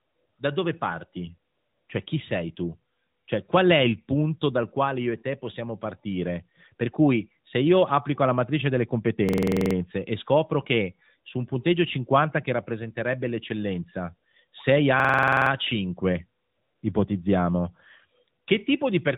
da dove parti, cioè chi sei tu cioè, qual è il punto dal quale io e te possiamo partire? Per cui, se io applico alla matrice delle competenze e scopro che su un punteggio 50 che rappresenterebbe l'eccellenza, 6 a 5, ipotizziamo, che tipo di